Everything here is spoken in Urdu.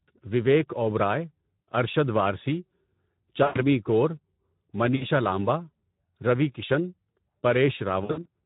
وویک اوبرائے، ارشد وارثی، چارمی کور، منیشا لامبا، روی کشن، پاریش راول